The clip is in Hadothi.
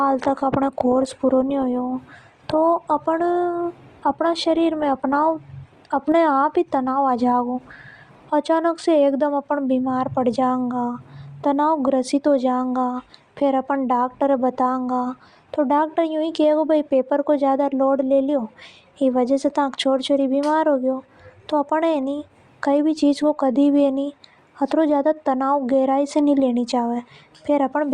ये ज्यादा कई भी चीज को तनाव नि लेनो चाहिए।